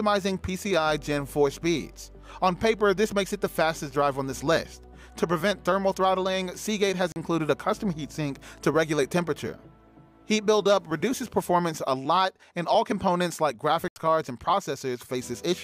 maximizing PCI Gen 4 speeds. On paper, this makes it the fastest drive on this list. To prevent thermal throttling, Seagate has included a custom heatsink to regulate temperature. Heat buildup reduces performance a lot, and all components like graphics cards and processors face this issue.